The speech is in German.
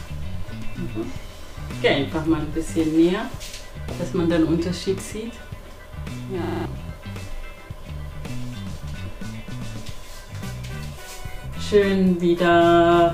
Mhm. Geh einfach mal ein bisschen näher, dass man den Unterschied sieht. Ja. Schön wieder,